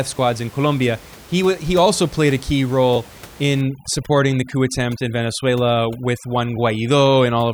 squads in Colombia, he, w- he also played a key role in supporting the coup attempt in Venezuela with Juan Guaido and all of